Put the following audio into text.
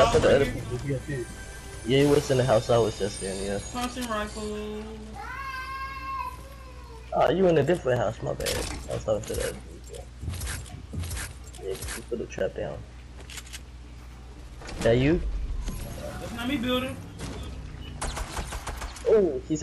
out for the other people Yeah, he was in the house I was just in, yeah. Hunting rifle. Oh, you in a different house, my bad. I was talking to the other yeah. you put the trap down. That you? That's not me building. Oh, he's